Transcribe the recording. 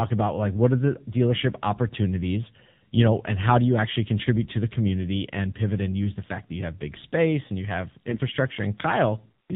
about. Like, what are the dealership opportunities? You know, and how do you actually contribute to the community and pivot and use the fact that you have big space and you have infrastructure? And Kyle, you